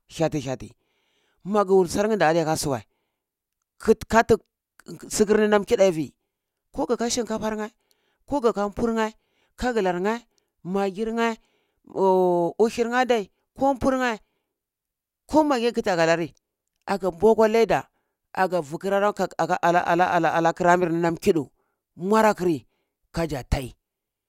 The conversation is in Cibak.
hyeti hyeti ma wul nzir neh ni adiya ka su weh khet kahti sikir ni nam ayivi ko gaka shinkafar neh ko gaka mpur neh kagala neh maggi neh uhir neh adai ko mpor neh ko maggi aga kati ka nari aga mbwa akwa leɗa aga vekurar alah alah qlah karahj nzirnah nam kiɗu mura kari kaza tai